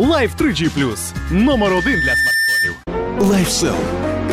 Лайф 3G Plus – номер один для смартфонів. Лайфсел.